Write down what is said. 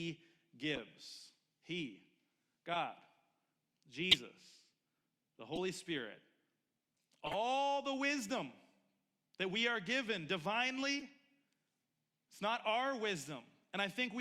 gives. He, God, Jesus, the Holy Spirit, all the wisdom that we are given divinely. It's not our wisdom. And I think we